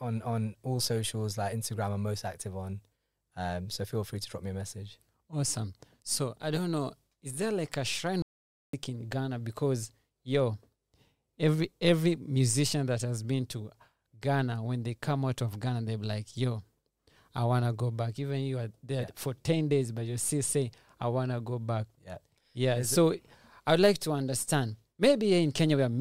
on on all socials like Instagram, I'm most active on. Um, so feel free to drop me a message. Awesome. So I don't know, is there like a shrine music in Ghana? Because yo, every every musician that has been to Ghana, when they come out of Ghana, they're like, yo, I wanna go back. Even you are there yeah. for ten days, but you still say, I wanna go back. Yeah. Yeah. There's so a- I'd like to understand. Maybe in Kenya we are